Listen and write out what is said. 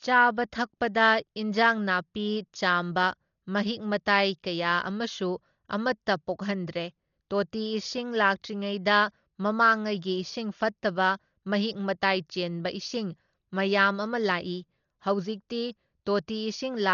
ꯆꯥꯕ ꯊꯛꯄꯗ ꯏꯟꯖꯥꯡ ꯅꯥꯄꯤ ꯆꯥꯝꯕ, ꯃꯍꯤꯛ ꯃꯇꯥꯏ ꯀꯌꯥ ꯑꯃꯁꯨ ꯑꯃꯇ ꯄꯣꯛꯍꯟꯗ꯭ꯔꯦ, ꯇꯣꯇꯤ ꯏꯁꯤꯡ ꯂꯥꯛꯇ꯭ꯔꯤꯉꯩꯗ ꯃꯃꯥꯡꯉꯩꯒꯤ ꯏꯁꯤꯡ ꯑꯐꯠꯇꯕ ꯃꯍꯤꯛ ꯃꯇꯥꯏ ꯆꯦꯟꯕ ꯏꯁꯤꯡ ꯃꯌꯥꯝ ꯑꯃ ꯂꯥꯛꯢ, ꯍꯧꯖꯤꯛꯇꯤ ꯇꯣꯇꯤ ꯏꯁꯤꯡ